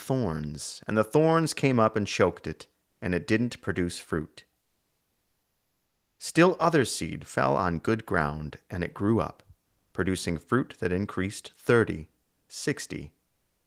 thorns, and the thorns came up and choked it and it didn't produce fruit. Still other seed fell on good ground, and it grew up, producing fruit that increased thirty, sixty,